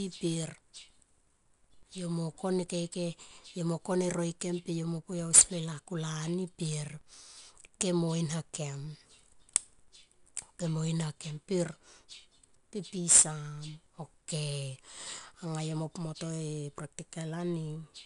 per yom kone keikei yo mo kom e roikem per yomo poe ausi lo lakulani per kem mo inhakem per pe pisan. Okay anga yomo pu moto practical aning